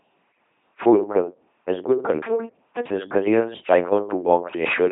Foulke has good control, as his career strikeout-to-walk ratio